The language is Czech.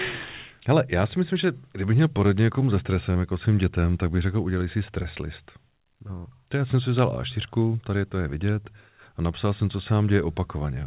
Hele, já si myslím, že kdybych měl poradit někomu ze stresem, jako svým dětem, tak bych řekl, udělej si stress list. No. To já jsem si vzal A4, tady to je vidět, a napsal jsem, co se nám děje opakovaně.